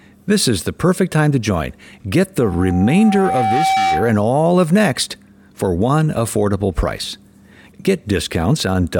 this is the perfect time to join. Get the remainder of this year and all of next for one affordable price. Get discounts on